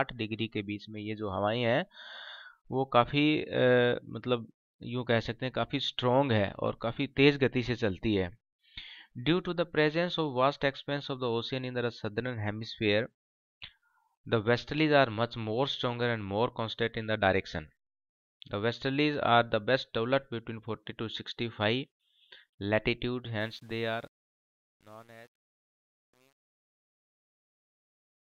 degree के बीच में ये जो हवाएं हैं वो काफ़ी मतलब यूँ कह सकते हैं काफ़ी स्ट्रॉन्ग है और काफ़ी तेज़ गति से चलती है due to the presence of vast expanse of the ocean in the southern hemisphere the westerlies are much more stronger and more constant in the direction The westerlies are the best developed between 40 to 65 latitude hence they are known as brave west wind यानी कि इनको brave